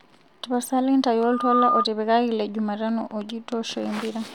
tapasali ntayu oltuala otipikaki lejumatano oji tooshoembira